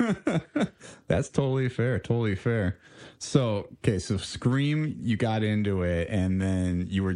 That's totally fair. Totally fair. So, okay, so Scream, you got into it and then you were